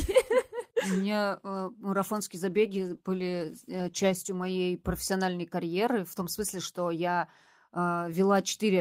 У меня э, марафонские забеги были э, частью моей профессиональной карьеры, в том смысле, что я э, вела четыре